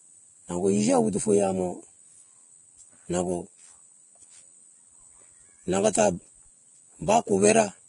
nango iji avo vuto foi nango, nangota ba kovera